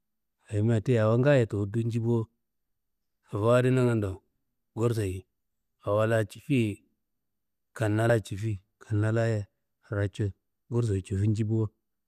ayimia ti awo ngaayo tuwu do nji bo. Sobowo adi nangando, gursuyi awola cifiye kanna laa cifi, kanaa laye racu gursuyi cifi nji bo.